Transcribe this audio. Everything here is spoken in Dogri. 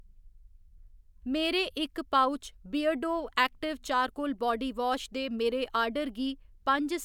मेरे इक पउच बियरडो सक्रिय चारकोल बाडीवाश दे मेरे आर्डर गी पंज